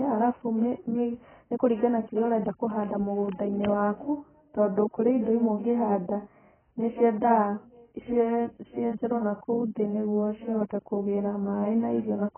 arabu nĩ kũringana na kĩrĩa ũrenda kũhanda mũgũnda-inĩ waku, tondũ kũrĩ indo imwe ũngĩhanda nĩciendaga cienjerwo nakũu thĩ nĩguo cihote kũgĩra maĩ na irio